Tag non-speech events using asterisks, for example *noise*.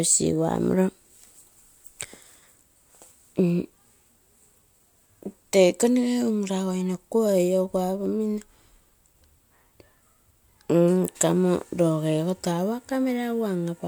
teposigu amuro *hesitation* teikoo nege mem meraguoi nokaoi, mm kamoroge ogo taa work meragu an